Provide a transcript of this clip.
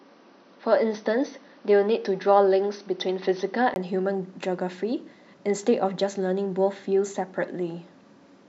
for instance they will need to draw links between physical and human geography instead of just learning both fields separately